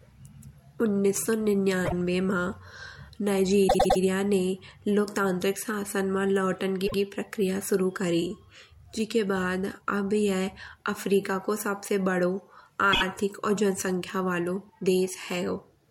उन्नीस सौ निन्यानवे मा नेस्सेरिया ने लोकतांत्रिक शासन मा लौटन की प्रक्रिया शुरू करी। जिके बाद अब यह अफ्रीका को सबसे बड़ा आर्थिक और जनसंख्या बालो देश हैगो।